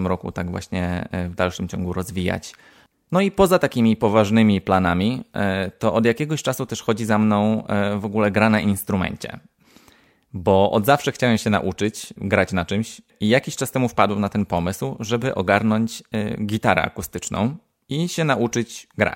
roku tak właśnie w dalszym ciągu rozwijać. No i poza takimi poważnymi planami, to od jakiegoś czasu też chodzi za mną w ogóle gra na instrumencie bo od zawsze chciałem się nauczyć grać na czymś i jakiś czas temu wpadłem na ten pomysł, żeby ogarnąć y, gitarę akustyczną i się nauczyć